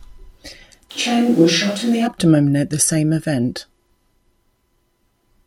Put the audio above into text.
Chen was shot in the abdomen at the same event.